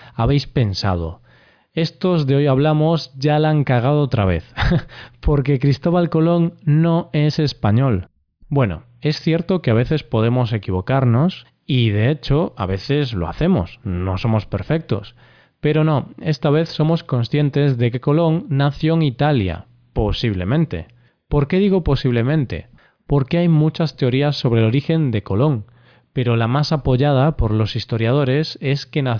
habéis pensado, estos de hoy hablamos ya la han cagado otra vez, porque Cristóbal Colón no es español. Bueno, es cierto que a veces podemos equivocarnos, y de hecho a veces lo hacemos, no somos perfectos. Pero no, esta vez somos conscientes de que Colón nació en Italia, posiblemente. ¿Por qué digo posiblemente? porque hay muchas teorías sobre el origen de Colón, pero la más apoyada por los historiadores es que nació